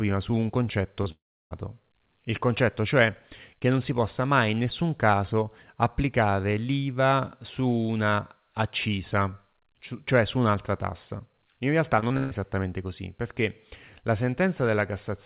prima, su un concetto sbagliato. Il concetto cioè che non si possa mai in nessun caso applicare l'IVA su una accisa, cioè su un'altra tassa. In realtà non è esattamente così, perché la sentenza della